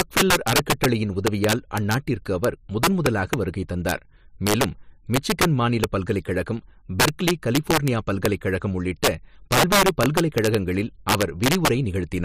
Rockefeller அறக்கட்டளையின் உதவியால் அந்நாட்டிற்கு அவர் முதன் முதலாக வருகை தந்தார், மேலும் மிச்சிகன் மாநில பல்கலைக்கழகம், பெர்க்லி கலிபோர்னியா பல்கலைக்கழகம் உள்ளிட்ட பல்வேறு பல்கலைக்கழகங்களில் அவர் விரிவுரை நிகழ்த்தினார்.